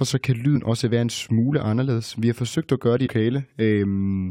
så kan lyden også være en smule anderledes. Vi har forsøgt at gøre det i lokale, øh,